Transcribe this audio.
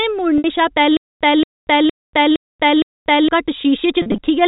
मुड़ने शा पैह्लें घट्टोघट्ट शीशे च दिक्खी गै